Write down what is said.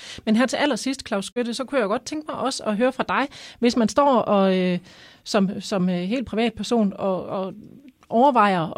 Men her til allersidst, Claus Skytte, så kunne jeg godt tænke mig også at høre fra dig, hvis man står og som, som helt privatperson og, og overvejer